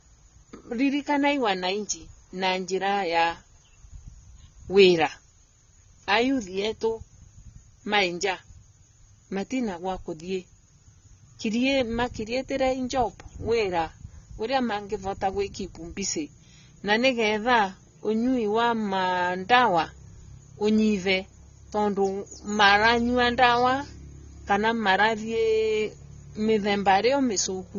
Ririkanai wanachi na njira ya wira. Agutai etu mainja masseatirie job, wira uria mangivota gwakeep busy na niaetha ungui wa mandawa ungive yondu maranyoa dawa kana marathii mithembari iyo mvuku.